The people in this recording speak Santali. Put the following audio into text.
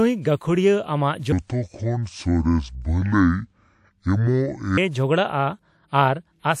ᱱᱩᱭ ᱜᱟᱹᱠᱷᱩᱲᱤᱭᱟᱹ ᱟᱢᱟᱜ ᱡᱚᱛᱚᱠᱷᱚᱱ ᱥᱚᱨᱮᱥ ᱵᱷᱟᱹᱞᱟᱹᱭ ᱮᱢᱚᱜ ᱮ ᱡᱟᱸᱜᱲᱟᱜᱼᱟ ᱟᱨ